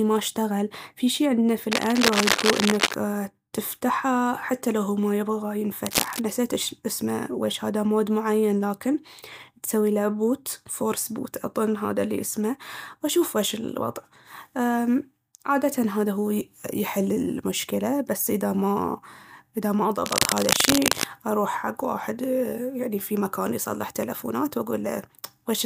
ما اشتغل في شي عندنا في الأندرويد هو انك تفتحه حتى لو هو ما يبغى ينفتح نسيت ويش اسمه ويش هادا مود معين لكن، تسوي ليه بوت، فورس بوت أضن هاذا اسمه واشوف ويش الوضع أمم عادةً هاذا يحل المشكلة اذا ما ضبط هاذا الشي أروح حق واحد يعني في مكان يصلح تيلفونات واقول ليه ويش